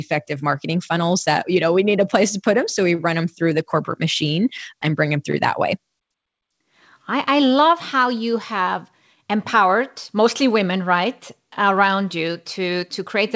effective marketing funnels that, you know, we need a place to put them. So we run them through the corporate machine and bring them through that way. I, I love how you have empowered mostly women, right, around you to to create